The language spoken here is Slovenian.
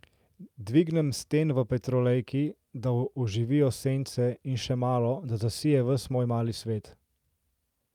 Dvignem stenj v petrolejki, da oživijo sence, in še malo, da zasije ves moj mali svet.